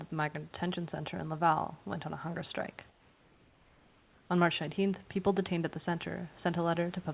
at the Migrant Detention Center in Laval went on a hunger strike. On March 19th, people detained at the center sent a letter to